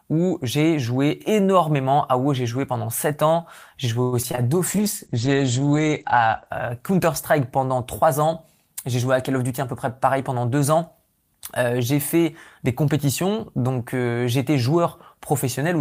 où j'ai joué énormément. À WoW, j'ai joué pendant 7 ans. J'ai joué aussi à Dofus. J'ai joué à euh, Counter-Strike pendant 3 ans. J'ai joué à Call of Duty à peu près pareil pendant 2 ans. Euh, j'ai fait des compétitions, donc euh, j'étais joueur professionnel où